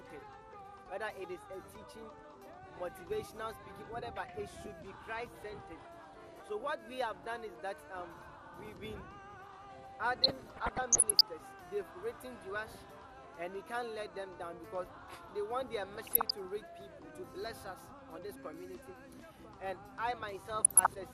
Whether it is a teaching, motivational speaking, whatever, it should be Christ-centered. So what we have done is that um, we've been adding other ministers, they've written to us and we can't let them down because they want their message to reach people, to bless us on this community. And I myself, as a